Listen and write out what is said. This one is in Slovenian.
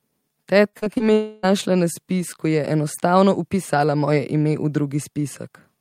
Tetka, ki me našla na spisku, je enostavno vpisala moje ime v drugi spisek.